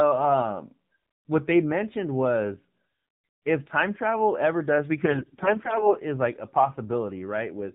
um, what they mentioned was if time travel ever does, because time travel is like a possibility, right? With